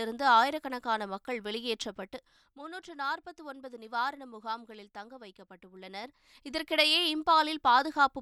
ஆயிரக்கணக்கான மக்கள் வெளியேற்றப்பட்டு முன்னூற்று நாற்பத்தி ஒன்பது நிவாரண முகாம்களில் தங்க வைக்கப்பட்டுள்ளனர் இதற்கிடையே இம்பாலில் பாதுகாப்பு